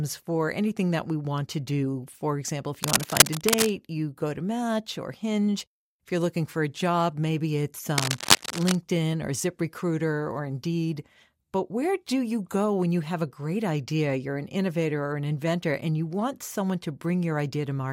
for anything that we want to do. For example, if you want to find a date, you go to Match or Hinge. If you're looking for a job, maybe it's um, LinkedIn or ZipRecruiter or Indeed. But where do you go when you have a great idea? You're an innovator or an inventor, and you want someone to bring your idea to